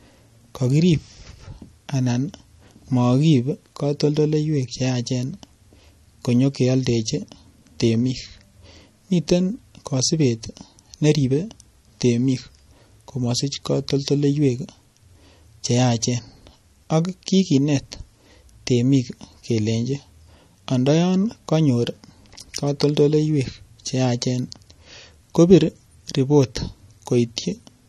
kokirib anan mokiib kotondoleiwek cheachen konyokeoldechi temik, miten kosibet neribe temik komosich kotondoleiwek cheyachen ak kikinet temik kelenji ondoyon konyor kotoltoleiywek cheyachen kobir report koityi